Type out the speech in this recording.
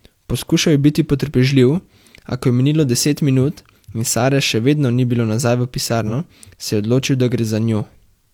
Poskušal je biti potrpežljiv, a ko je minilo deset minut in Sare še vedno ni bilo nazaj v pisarno, se je odločil, da gre za njo.